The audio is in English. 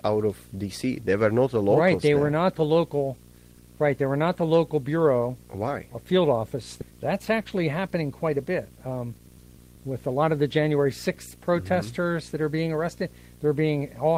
out of D.C. They were not the local. Right, they there. were not the local. Right, they were not the local bureau. Why? A field office. They That's actually happening quite a bit. Um, with a lot of the January 6th protesters mm-hmm. that are being arrested, they're being all